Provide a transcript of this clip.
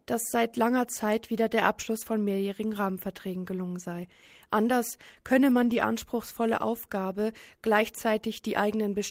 dass seit langer Zeit wieder der Abschluss von mehrjährigen Rahmenverträgen gelungen sei. Anders könne man die anspruchsvolle Aufgabe, gleichzeitig die eigenen